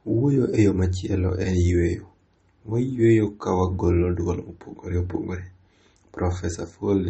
Wuoyo e yo machielo en yueyo, wayueyo ka wagolo duol mopogore opogore, Profesa Foley